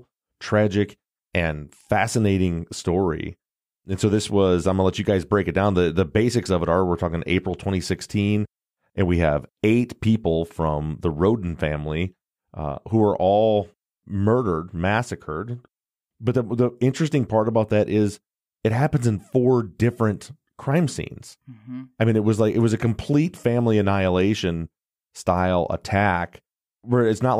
tragic, and fascinating story. And so this was I'm gonna let you guys break it down. The the basics of it are we're talking April 2016, and we have eight people from the Rhoden family uh, who are all murdered, massacred. But the, the interesting part about that is it happens in four different crime scenes. Mm-hmm. I mean, it was like it was a complete family annihilation style attack where it's not